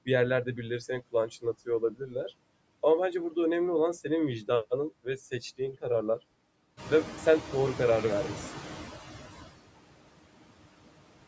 Bir yerlerde birileri senin kulağını çınlatıyor olabilirler. Ama bence burada önemli olan senin vicdanın ve seçtiğin kararlar. Ve sen doğru kararı vermişsin.